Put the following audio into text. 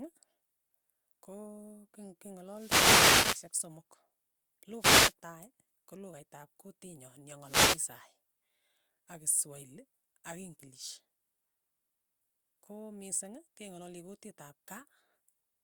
ko king king'alaldosi lukaishek somok, lukait netai ko lukait ap kutit nyo ni ang'alali saii, ak kiswahili ak ing'lish, ko mising, ke ng'alali kutit ap kaa